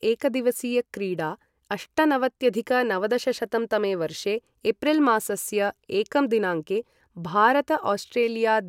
एकदिवसीयक्रीडा अष्टनवत्यधिक नवदशशतं तमे वर्षे एप्रिलमासस्य एकं दिनाङ्के भारत ऑस्ट्रेलिया